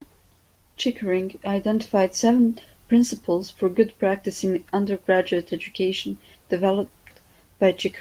Chickering identified seven principles for good practice in undergraduate education developed by